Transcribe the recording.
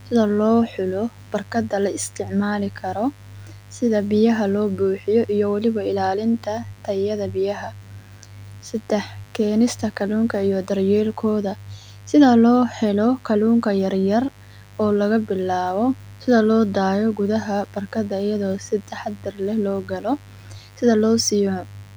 sidha lohulo barkada laisticmalikaro, sidha biyaha lobuhiyo iyo waliba ilalinta tayada biyaha, sadax kenista kalunka iyo daryelkoda, sida lohelo kalunka yaryar oo lagabilabo, sida lodayo gudaha batkada iyado si tahadar leh logalo, sidha losiya